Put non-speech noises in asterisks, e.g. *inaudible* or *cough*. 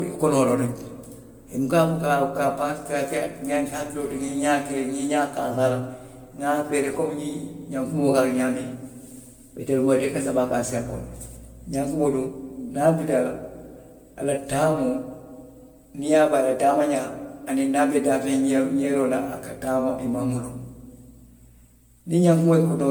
bori i konoo doroŋ ne ye; i buka, ka, ka a ke *unintelligible* komi xankumoo ka a ke xaamiŋ. Itelu ka sappi a kaŋ senboo le la? Ňankumoo duŋ, niŋ a bi taa la, a la taamoo, niŋ i ye a *unintelligible* a la taamaňaa la, aniŋ niŋ a be daafeŋ yeeroo la, a taama, i maŋ muluŋ. Niŋ ňankumoo ye kunoo